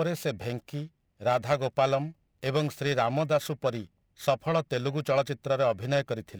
ପରେ ସେ 'ଭେଙ୍କି', 'ରାଧା ଗୋପାଲମ' ଏବଂ 'ଶ୍ରୀ ରାମଦାସୁ' ପରି ସଫଳ ତେଲୁଗୁ ଚଳଚ୍ଚିତ୍ରରେ ଅଭିନୟ କରିଥିଲେ